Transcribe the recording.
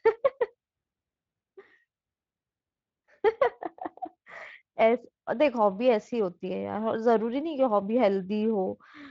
ऐस देख हॉबी ऐसी होती है यार और जरूरी नहीं कि हॉबी हेल्दी हो